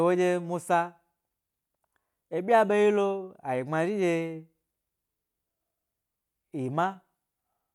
wo dye musa ebyi a ɓe yilo ayi gbmari dye emma.